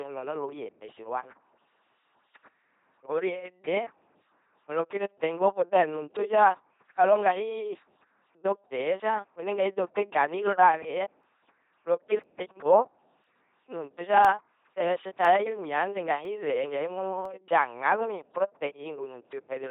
harus nonom lo'i ede sih ruana nggori ede ma lokair tenggo poda nuntusa kalo nggahi dokte sa bune nggahi dokte gani rau da re lokir nuntu sa secara ilmian de nggahi de nggahimu janga kuni porotein nuntu paidar